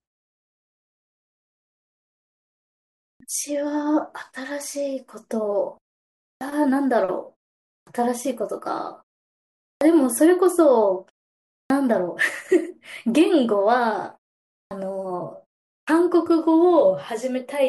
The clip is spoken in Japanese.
私は新しいことを、ああ、なんだろ新しいことか。あ、でもそれこそ、なんだろう。言語は、あの、韓国語を始めたい